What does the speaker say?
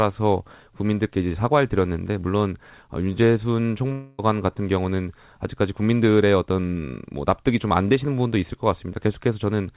따라서 국민들께 이제 사과를 드렸는데 물론 윤재순 어, 총무비서관 같은 경우는 아직까지 국민들의 어떤 뭐 납득이 좀 안 되시는 부분도 있을 것 같습니다. 계속해서 저는